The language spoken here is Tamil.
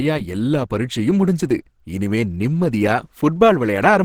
வழியா எல்லா பரிட்சையும் முடிஞ்சது, இனிமே நிம்மதியா ஃபுட்பால் விளையாட